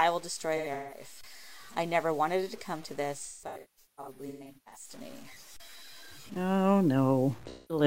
I will destroy their life. I never wanted it to come to this, but it was probably my destiny. Oh no,